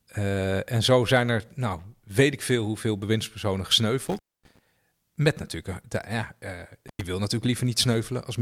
en zo zijn er, nou, weet ik veel hoeveel bewindspersonen gesneuveld... Met natuurlijk, eh, ja, eh, je wil natuurlijk liever niet sneuvelen als